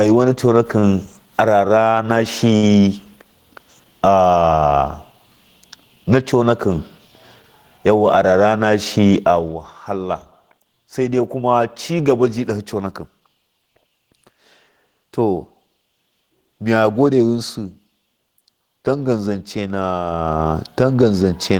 rayuwa na coonakɨn ara rana shiga a na coonakɨn yauwa arar nashigi awahala sadai kama cigaba ji sasai dahi tomɨya gode ghɨnsi tangan zancana